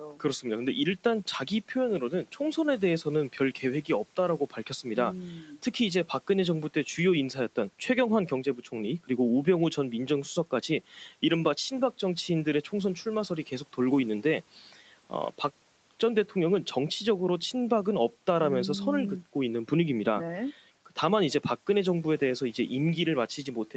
그렇습니다. 근데 일단 자기 표현으로는 총선에 대해서는 별 계획이 없다라고 밝혔습니다. 음. 특히 이제 박근혜 정부 때 주요 인사였던 최경환 경제부총리 그리고 우병우 전 민정수석까지 이른바 친박 정치인들의 총선 출마설이 계속 돌고 있는데 어, 박 전 대통령은 정치적으로 친박은 없다라면서 음. 선을 긋고 있는 분위기입니다. 네. 그 다만 이제 박근혜 정부에 대해서 이제 임기를 마치지